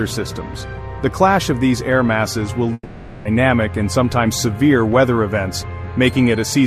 systems. The clash of these air masses will dynamic and sometimes severe weather events, making it a season